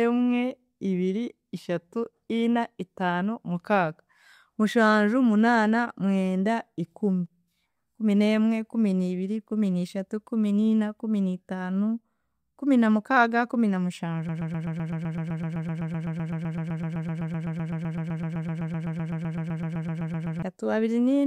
Emwe, Ibiri, Ishatu, Ina, Itaano, Mukaaga, Mushanju, Munaana, Mwenda, Ikumi, Kuminemwe, Kuminiibiri, Kuminiishatu, Kuminiina, Kuminiitaano, Kuminamukaaga, Kuminamushanju, Abiriniishatu, Abiriniina,